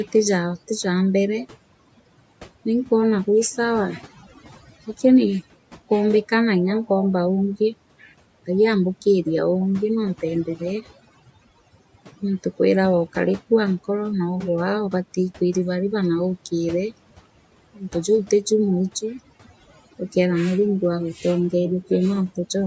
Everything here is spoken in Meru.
tija tija mbele naikwona gwi sawa kakiri gu kombikanaa nya nkoomba liliga ngai aambukiria lilingi noompendiree nontu kwiragwa ukarikua nkoro noogwa libati ikwiribariba na likire noontu juu tija mwicho likeera murugu aguutonge kii mantu